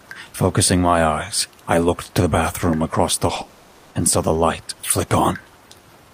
Focusing my eyes, I looked to the bathroom across the and saw the light flick on.